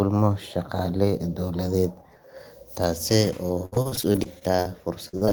kulmo shaqaale dowladeed, taas oo hoos u dhigta fursada